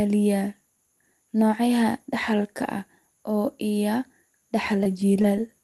ilaaliya noocyada dhaxalka ee ay dhaxlaan jiilal.